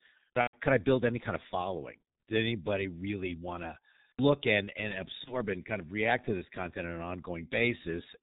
could could I build any kind of following? did anybody really want to look and and absorb and kind of react to this content on an ongoing basis